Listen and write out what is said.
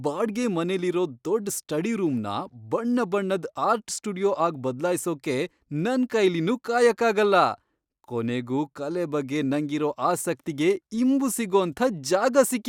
ಬಾಡ್ಗೆ ಮನೆಲಿರೋ ದೊಡ್ಡ್ ಸ್ಟಡಿ ರೂಮ್ನ ಬಣ್ಣಬಣ್ಣದ್ ಆರ್ಟ್ ಸ್ಟುಡಿಯೋ ಆಗ್ ಬದ್ಲಾಯ್ಸೋಕೆ ನನ್ಕೈಲಿನ್ನು ಕಾಯಕ್ಕಾಗಲ್ಲ. ಕೊನೆಗೂ ಕಲೆ ಬಗ್ಗೆ ನಂಗಿರೋ ಆಸಕ್ತಿಗೆ ಇಂಬು ಸಿಗೋಂಥ ಜಾಗ